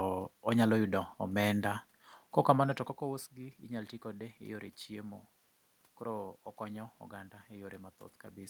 onyalo yudo omenda. Kokamano to kok ous gi, inyal tii kode e yore chiemo. Koro okonyo oganda eyore mathoth kabisa